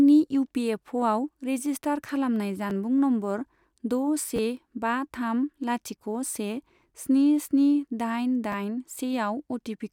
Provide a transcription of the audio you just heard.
आंनि इउपिएफअ आव रेजिस्टार खालामनाय जानबुं नम्बर द' से बा थाम लाथिख' से स्नि स्नि दाइन दाइन से आव अटिपिखौ